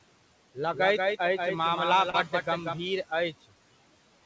लगैत अछि मामला बड्ड गम्भीर अछि।